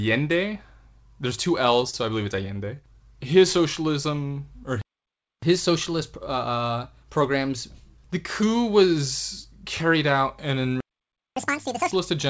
Allende. There's two L's, so I believe it's Allende. His socialism, or his socialist uh, uh, programs, the coup was carried out and in response to the socialist agenda